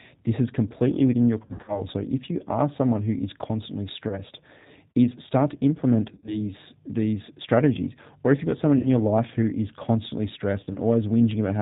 this is completely within your control. So if you are someone who is constantly stressed, is start to implement these these strategies. Or if you've got someone your life who is constantly stressed and always whinging about how